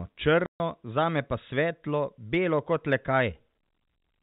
črno, zame pa svetlo, belo kot le kaj.